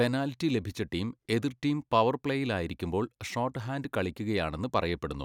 Penalty ലഭിച്ച team, എതിർ team പവർപ്ലേയിലായിരിക്കുമ്പോൾ ഷോർട്ട് ഹാൻഡ് കളിക്കുകയാണെന്ന് പറയപ്പെടുന്നു.